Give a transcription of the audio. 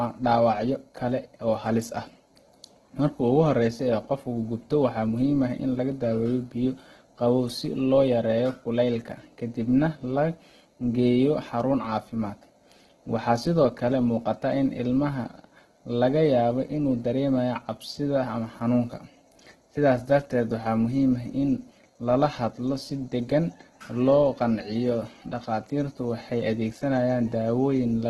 dhaawacyo kale oo halis ah. Marka ugu horeysa ee qofku gubto, waa muhiim in lagu daweeyo biyo qabow si loo yareeyo kulaylka, kadibna la geeyo xarun caafimaad. Waxaa sidoo kale muuqata in ilmaha laga yaabo inuu dareemayo cabsida ama xanuunka, sidaas darteed waxaa muhiim ah in lala hadlo si deggan oo lagu qanciyo. Dhakhaatiirtu waxay adeegsanayaan daawooyin